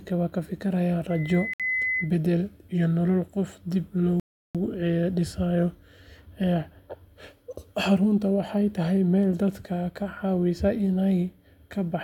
markiiba ka fikirayaa rajo, beddel, iyo nolosha qof dib loogu dhisayo. Xaruntaas waxay tahay meel dadka ka caawisa inay ka